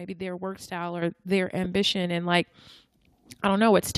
maybe their work style or their ambition and like I don't know, it's